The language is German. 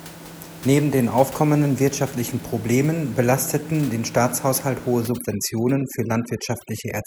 Neben den aufkommenden wirtschaftlichen Problemen belasteten den Staatshaushalt hohe Subventionen für landwirtschaftliche